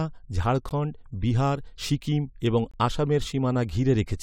ঝাড়খণ্ড, বিহার, সিকিম এবং আসামের সীমানা ঘিরে রেখেছে।